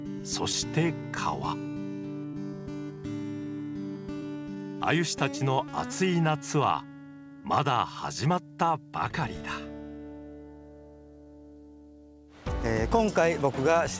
そして川あゆしたちの暑い夏はまだ始まったばかりだ、えー、今回僕が使